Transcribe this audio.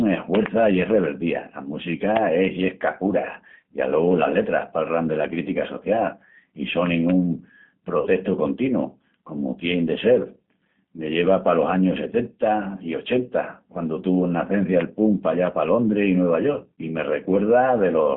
es huerça i es rebeldía. La música es yesca pura i alogu las letras palran dela crítica social i sonin un protestu continu, comu tien de sel. Me lleva palos añus setenta i ochenta, quandu tuvu nacencia el punk pallá pa Londri i Nueva York, i me recuerda delos